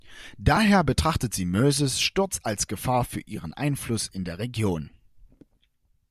Daher betrachtet sie Mursis Sturz als Gefahr für ihren Einfluss in der Region.